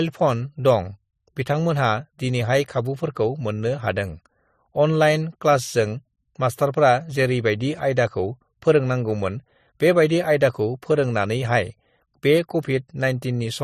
phone (mobile phone) दं बिथांमोनहा दिनैहाय खाबुफोरखौ मोननो हादों अनलाइन (online) क्लासजों मासथारफ्रा जेरैबायदि आयदाखौ फोरोंनांगौमोन बेबायदि आयदाखौ फोरोंनानैहाय uhh बे कभिड (Covid) नाइनटिइननि